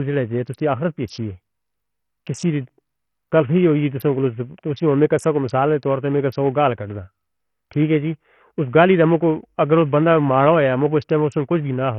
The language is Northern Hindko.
جڑنا جائے توستی آخرت بھی اچھی ہے۔ کسی دی کلپ ہی ہوئی دی توسن کو مثال دی طور پر میکسہ کو گال کر دا ٹھیک ہے جی۔ اس گالی رام کو اگر بندہ مارا ہویا ہے امکو اس ٹیم پرسن کچھ بھی نہ